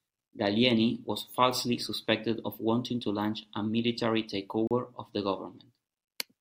Gallieni was falsely suspected of wanting to launch a military takeover of the government.